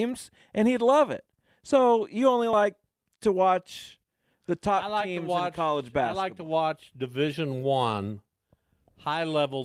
teams and he'd love it. So you only like to watch the top like teams to watch, in college basketball. I like to watch Division One, high level